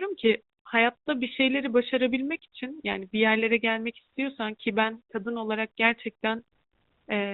ki hayatta bir şeyleri başarabilmek için yani bir yerlere gelmek istiyorsan ki ben kadın olarak gerçekten